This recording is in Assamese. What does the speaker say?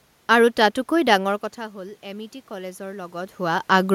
আৰু তাতোকৈ ডাঙৰ কথা হল এমিতি কলেজৰ লগত হোৱা